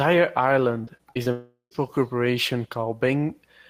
entire Island is a municipal corporation called Bainbridge